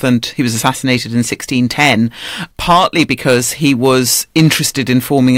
and he was assassinated in 1610, partly because he was interested in forming